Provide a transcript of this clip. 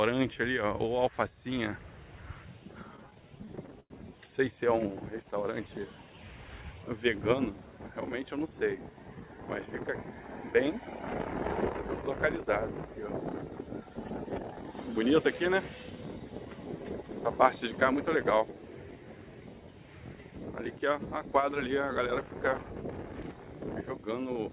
Restaurante ali, ó, ou alfacinha. Não sei se é um restaurante vegano, realmente eu não sei. Mas fica bem localizado aqui, ó. Bonito aqui, né? Essa parte de cá é muito legal. Ali que é a quadra ali, a galera fica jogando